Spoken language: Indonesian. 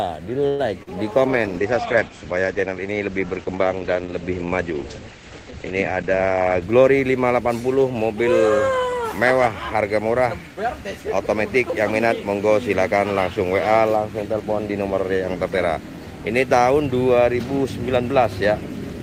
di like, di komen, di subscribe Supaya channel ini lebih berkembang dan lebih maju Ini ada Glory 580 mobil mewah, harga murah, otomatis yang minat monggo silakan langsung WA, langsung telepon di nomor yang tertera. Ini tahun 2019 ya.